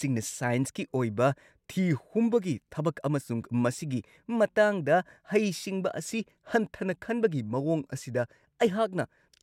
ꯁꯥꯏꯟꯁꯀꯤ ꯑꯣꯏꯕ ꯊꯤꯍꯨꯝꯕꯒꯤ ꯊꯕꯛ ꯑꯃꯁꯨꯡ ꯃꯁꯤꯒꯤ ꯃꯇꯥꯡꯗ ꯍꯩꯁꯤꯡꯕ ꯑꯁꯤ ꯍꯟꯊꯅ ꯈꯟꯕꯒꯤ ꯃꯋꯣꯡ ꯑꯁꯤꯗ ꯑꯩꯍꯥꯛꯅ